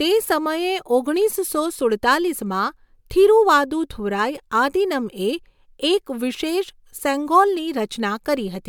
તે સમયે ઓગણીસસો સુડતાલીસમાં થિરુવાદુથુરાય આદીનમ્એ એક વિશેષ સેંગોલની રચના કરી હતી.